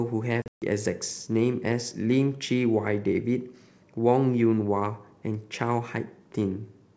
who have the exacts name as Lim Chee Wai David Wong Yoon Wah and Chao Hick Tin